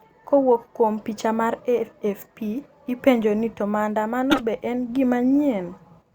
kowuok kuom picha mar AFP ipenjo ni to maandamano be en gimanyien?